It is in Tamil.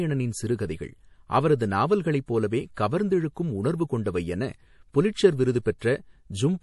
நாராயணனின் சிறுகதைகள் அவரது நாவல்களைப் போலவே கவர்ந்திழுக்கும் உணர்வு கொண்டவை என புலிட்சர் விருது பெற்ற ஜும்பா